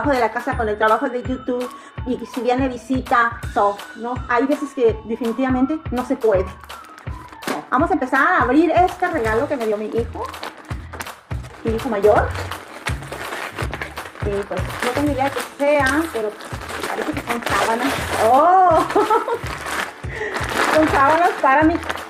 de la casa, con el trabajo de YouTube. Y si viene visita, so, ¿no? Hay veces que definitivamente no se puede. Vamos a empezar a abrir este regalo que me dio mi hijo mi hijo mayor. Y pues no tengo idea que sea, pero parece que son sábanas. ¡Oh! son sábanas para mi